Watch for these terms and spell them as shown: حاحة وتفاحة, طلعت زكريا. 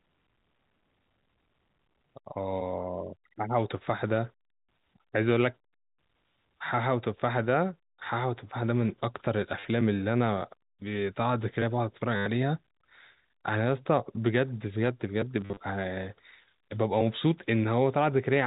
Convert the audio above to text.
اه حاحة وتفاحة ده عايز اقول لك حاحة وتفاحة ده حاحة وتفاحة ده من اكتر الافلام اللي انا ب- طلعت زكريا بقعد اتفرج عليها انا يا اسطى بجد بجد بجد ببقى ببقى مبسوط ان هو طلعت زكريا